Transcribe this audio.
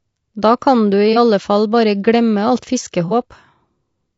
Da kan du i alle fall bare glemme alt fiskehåp.